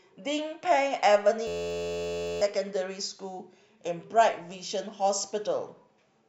Din Pang Avenue Secondary School and Bright Vision Hospital